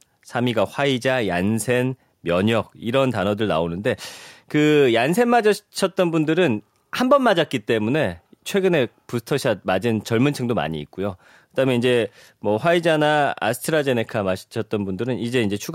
3위가 화이자, 얀센, 면역 이런 단어들 나오는데 그 얀센 맞으셨던 분들은 한 번 맞았기 때문에 최근에 부스터샷 맞은 젊은 층도 많이 있고요. 그다음에 이제 뭐 화이자나 아스트라제네카 마셨던 분들은 이제 이제 추가